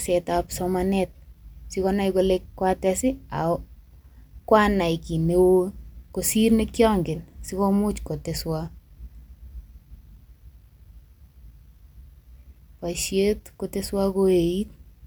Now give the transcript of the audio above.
tesetab somanet sikonai kole kwates, ago kwanai kiy neo kosir ne kiangen sikomuch koteswa boisiet koteswo koeit.